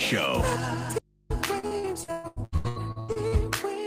Show.